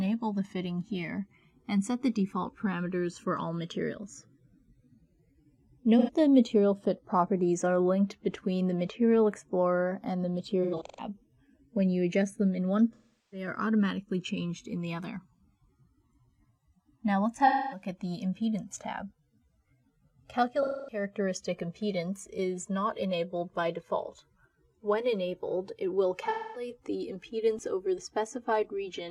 enable the fitting here and set the default parameters for all materials. Note the Material Fit properties are linked between the Material Explorer and the Material tab. When you adjust them in one are automatically changed in the other. Now let's have at the Impedance tab. Calculate Characteristic Impedance is not enabled by default. When enabled, it will calculate the impedance over the specified region